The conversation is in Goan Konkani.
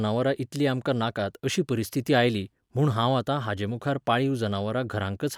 जनावरां इतलीं आमकां नाकात अशी परीस्थिती आयली, म्हूण हांव आतां हाजेमुखार पाळीव जनावरां घरांकच